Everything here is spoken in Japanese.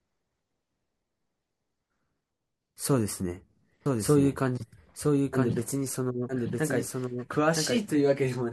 そうですね。そういう感じ。なんで別にその、なんか、詳しいというわけでも